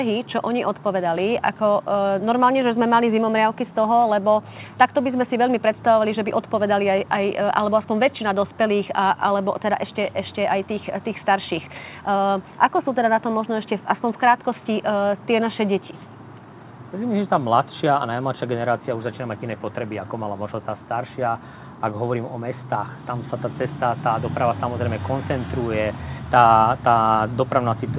čo oni odpovedali, ako e, normálne, že sme mali zimomriavky z toho, lebo takto by sme si veľmi predstavovali, že by odpovedali aj, aj alebo aspoň väčšina dospelých, a, alebo teda ešte, ešte aj tých, tých starších. E, ako sú teda na tom možno ešte aspoň v krátkosti e, tie naše deti? Myslím, že tá mladšia a najmladšia generácia už začína mať iné potreby, ako mala možno tá staršia. Ak hovorím o mestách, tam sa tá cesta, tá doprava samozrejme koncentruje, tá, tá dopravná situácia